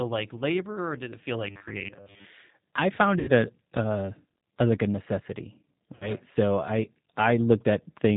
like labor or did it feel like creative? I found a uh, as like a necessity, Okay. So I I looked at things